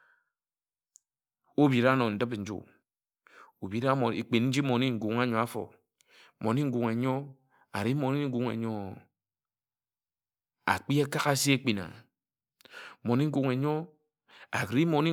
obira ano ndip-i-nju obid a ekpin nji mmone ngunghe ányo áfor. Mmone ngunghe ńyo ari mmone ngunghe ngunghe nyo nno. Akpi ekak asi ekpin ammone ngunghe nyo ari mmone